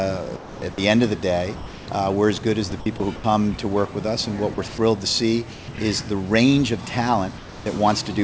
at the end of the day, uh, we're as good as the people who come to work with us, and what we're thrilled to see is the range of talent that wants to do